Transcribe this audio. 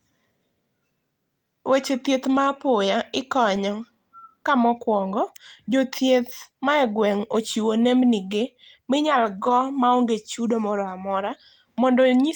weche thieth mapoya ikonyo ka mokuongo jothieth mae gweng ochiwo nembni ge minyal go maonge chudo moro amora mondo onyisgi